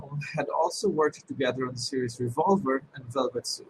had also worked together on the series "Revolver" and "Velvet Soup".